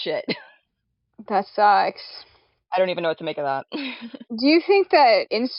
shit that sucks I don't even know what to make of that. Do you think that